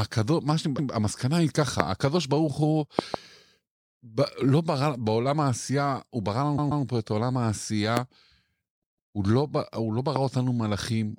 הקדוש, מה ש... המסקנה היא ככה, הקדוש ברוך הוא ב... לא ברא, בעולם העשייה, הוא ברא לנו פה את עולם העשייה, הוא לא, הוא לא ברא אותנו מלאכים,